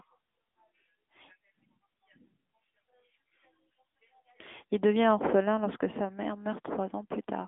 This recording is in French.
Il devient orphelin lorsque sa mère meurt trois ans plus tard.